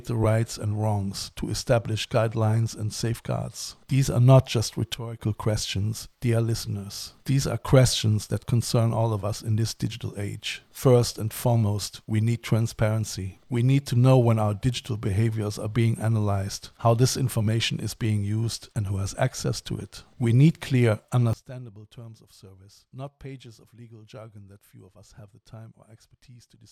the rights and wrongs, to establish guidelines and safeguards. These are not just rhetorical questions, dear listeners. These are questions that concern all of us in this digital age. First and foremost, we need transparency. We need to know when our digital behaviors are being analyzed, how this information is being used, and who has access to it. We need clear, understandable terms of service, not pages of legal jargon that few of us have the time time or expertise to